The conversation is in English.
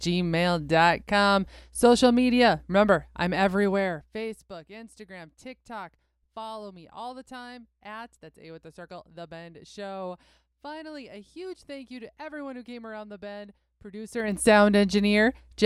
gmail.com. Social media. Remember, I'm everywhere Facebook, Instagram, TikTok. Follow me all the time at that's A with the circle, The Bend Show. Finally, a huge thank you to everyone who came around the bend producer and sound engineer,